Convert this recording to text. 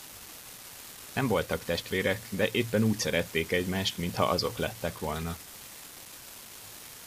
Nem voltak testvérek, de éppen úgy szerették egymást, mintha azok lettek volna.